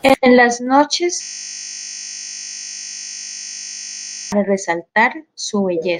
En las noches para resaltar su belleza.